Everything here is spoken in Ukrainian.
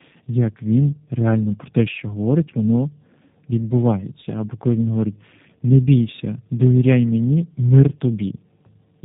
як він реально про те, що говорить, воно відбувається. Або коли він говорить: не бійся, довіряй мені, мир тобі.